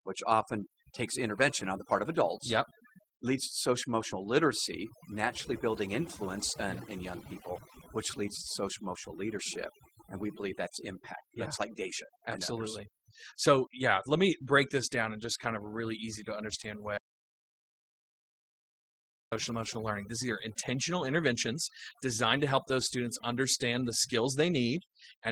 which often takes intervention on the part of adults, yep. leads to social emotional literacy, naturally building influence in, yep. in young people, which leads to social emotional leadership. And we believe that's impact. Yeah. That's like Dasia. Absolutely. So, yeah, let me break this down in just kind of a really easy to understand way. social emotional learning. These are intentional interventions designed to help those students understand the skills they need and